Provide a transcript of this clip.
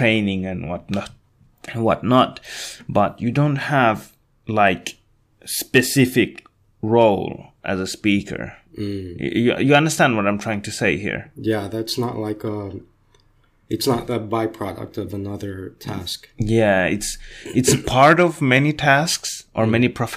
training and whatnot and whatnot. But you don't have like specific role as a speaker. Mm. You, you understand what I'm trying to say here? Yeah, that's not like a um, it's not the byproduct of another task yeah it's it's part of many tasks or many